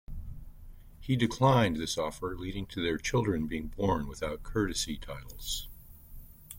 He declined this offer leading to their children being born without courtesy titles.